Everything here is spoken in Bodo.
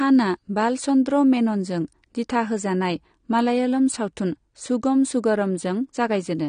खानआ बालचन्द्र मेननजों दिथा होजानाय मालयालम सावथुन सुगम सुगमरमजों जागायजेनो।